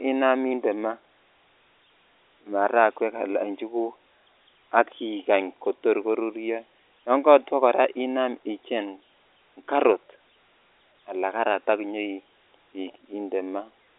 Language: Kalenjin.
I am indeed maa maragwek Al ichuguk ak ikach kotor koruryo yo katwo kora icheng karot aka jarat ak inyoinde maa